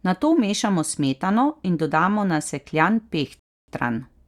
Nato vmešamo smetano in dodamo nasekljan pehtran.